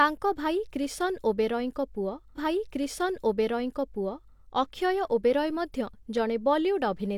ତାଙ୍କ ଭାଇ କ୍ରିଷନ ଓବେରୟଙ୍କ ପୁଅ ଅକ୍ଷୟ ଓବେରୟ ମଧ୍ୟ ଜଣେ ବଲିଉଡ଼ ଅଭିନେତା